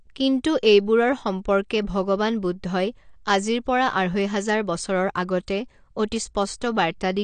কিন্তু এইবোৰৰ সম্পৰ্কে ভগৱান বুদ্ধই আজিৰ পৰা আঢ়ৈ হাজাৰ বছৰৰ আগতে অতি স্পষ্ট বাৰ্তা